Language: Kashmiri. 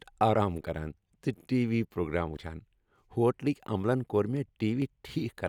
آرام کران تہٕ ٹی وی پروگرام وُچھان۔ ہوٹلٕکۍ عملن كو٘ر مے٘ ٹی وی ٹھیك